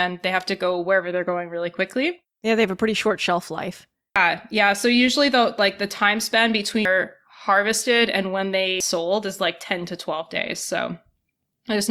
and they have to go wherever they're going really quickly. Yeah, they have a pretty short shelf life. Yeah, yeah. So usually the like the time span between they're harvested and when they sold is like 10 to 12 days. So there's